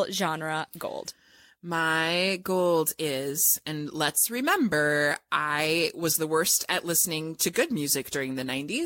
genre gold? My gold is, and let's remember, I was the worst at listening to good music during the 90s.